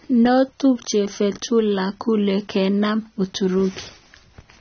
Notumche Fetullah Gulen kenam Uturuki.